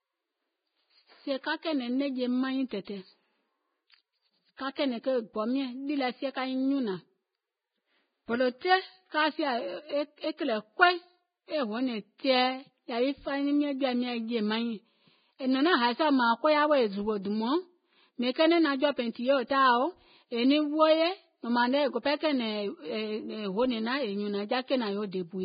Sèè ka kɛ̀ɛ̀nɛ̀ŋ nɛ̀ŋje maŋ nyiìŋ tɛ̀tɛ̀, ka kɛ̀ɛ̀nɛ̀ŋ ke bɔ miɛ̀ŋ nìì lɛ sie ka nyiŋ nyùnȧŋ bòlòte kaa sìȧ ee e kìlɛ̀ koi, e hoonɛ̀ŋ tɛ̀ɛ̀ yȧwi faniŋ miɔ̀ŋ jɔ̀ȧim nyȧŋ jè maŋ nyiìŋ, è nɔ̀ŋ naȧŋ hȧì mȧȧŋ koya wèè e zùwò dùmɔ̀ɔŋ, mìŋ kɛɛnɛ̀ŋ naȧŋ jɔ̀ɔ̀pȧìŋ tìyèe ɔ̀ɔ̀ taaiò, è niŋ wooyè e go pɛɛ naȧŋ kɛ̀ɛ̀nɛ̀ŋ hoonɛ̀ŋ naȧŋ e nyùnȧŋ ja kènaŋ naȧŋ yòo dè bù